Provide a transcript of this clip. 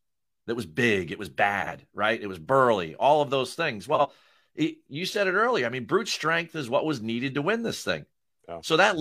that was big, it was bad, right? It was burly, all of those things. Well, you said it earlier. I mean, brute strength is what was needed to win this thing. Oh. So that